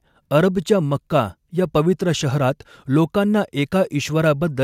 अरबच्या Mecca या पवित्र शहरात लोकांना एका इश्वराबद्दल